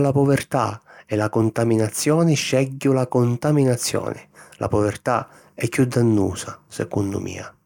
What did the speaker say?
la povertà e la contaminazioni scegghiu la contaminazioni, la povertà è chiù dannusa, secunnu mia.